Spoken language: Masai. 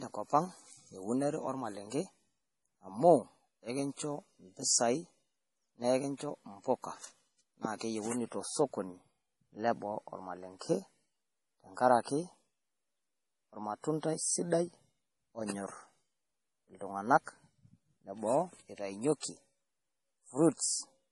te nkopang eunore o maleng'ee amu aikinchoo mpisai nekinchoo mbuuka. Naa keiyeuni to sokoni nepoo o maleng'ee teng'arake omatundai sidai onyorr iltung'anak neboo eitanyeeki fruits